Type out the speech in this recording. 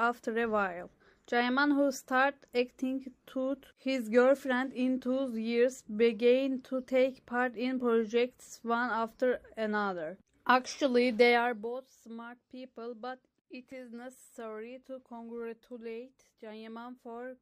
after a while. Can Yaman, who started acting to his girlfriend in two years, began to take part in projects one after another. Actually, they are both smart people, but it is necessary to congratulate Can Yaman for